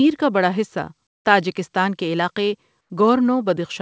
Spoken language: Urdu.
کا بڑا حصہ تاجکستان کے علاقے گورنو بد خشاں